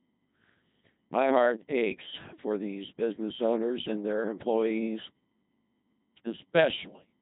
My heart aches for these business owners and their employees especially